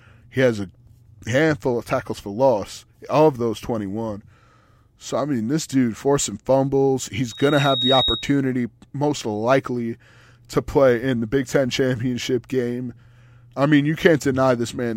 He has a handful of tackles for loss of those 21. So, I mean, this dude forcing fumbles. He's going to have the opportunity, most likely, to play in the Big Ten championship game. I mean, you can't deny this man